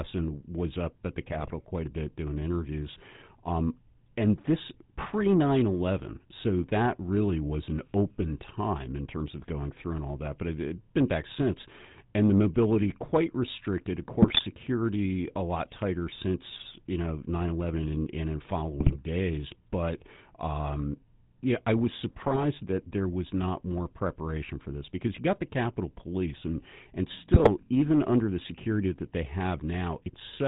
and was up at the Capitol quite a bit doing interviews. Um, and this pre 9 11, so that really was an open time in terms of going through and all that. But I've been back since and the mobility quite restricted. Of course, security a lot tighter since you know 9/11 and, and in following days. But um, yeah, I was surprised that there was not more preparation for this because you got the Capitol Police, and and still, even under the security that they have now, it's set